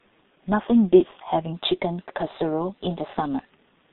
nothing beats having Chicken Casserole in the summer